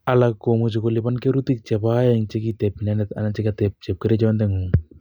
Alak komuche kolipan kerutik che bo oyeng che keteb inyendet anan chekateb chepkerichot ndengung'